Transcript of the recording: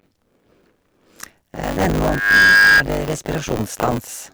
Denne måneden er det respirasjonsstans.